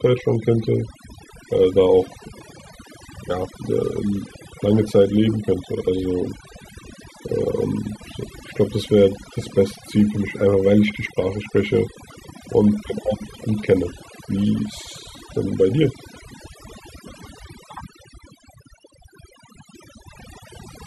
Deutschland könnte, äh, da auch ja, eine lange Zeit leben könnte. Also, äh, und ich glaube, das wäre das beste Ziel für mich, einfach weil ich die Sprache spreche und den Ort gut kenne. Wie ist es denn bei dir?